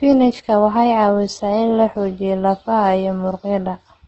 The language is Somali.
Isbaanishka waxay caawisaa in la xoojiyo lafaha iyo muruqyada.